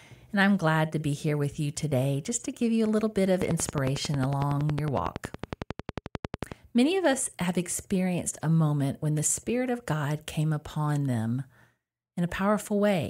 and I'm glad to be here with you today just to give you a little bit of inspiration along your walk. Many of us have experienced a moment when the Spirit of God came upon them in a powerful way.